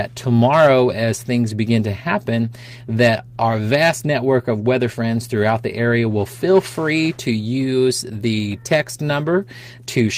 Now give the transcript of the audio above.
that tomorrow as things begin to happen that our vast network of weather friends throughout the area will feel free to use the text number to